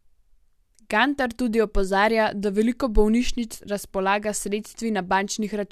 Gantar tudi opozarja, da veliko bolnišnic razpolaga s sredstvi na bančnih